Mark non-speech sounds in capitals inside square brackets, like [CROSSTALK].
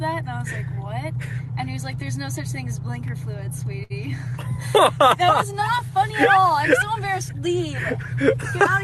that? And I was like, what? And he was like, there's no such thing as blinker fluid, sweetie. [LAUGHS] that was not funny at all. I'm so embarrassed. Leave. Get out